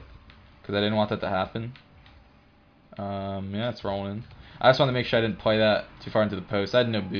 because I didn't want that to happen. Um, yeah, it's rolling. I just wanted to make sure I didn't play that too far into the post. I had no boost,